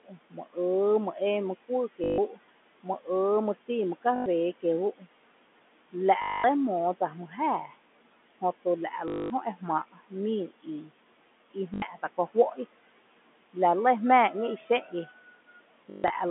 úú’, my ýý my tin mý café kiee’ úu’, la’ lɇ jmoo dsa mý jáaá, jötu la’ re jö e jmáa’ mii i jmⱥ’ tá’ ko juó’ í la lɇ jmⱥⱥ ‘ñee i xé’n i la’ re